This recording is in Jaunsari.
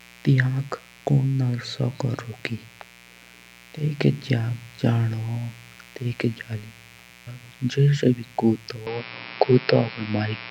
तियाँक कुन ना सकोन रोकी जइके तियाँके जानो होन तइके तियाँकी मर्जी होन। और जुस कुत्ता होन तो डारकी